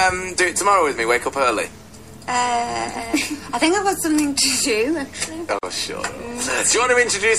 um, do it tomorrow with me? Wake up early? Uh, I think I've got something to do, actually. Oh, sure. Do you want to introduce